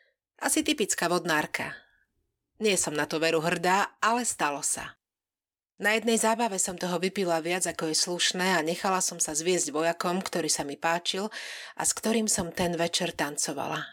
Asi typická vodnárka. Nie som na to veru hrdá, ale stalo sa. Na jednej zábave som toho vypila viac ako je slušné a nechala som sa zviesť vojakom, ktorý sa mi páčil a s ktorým som ten večer tancovala.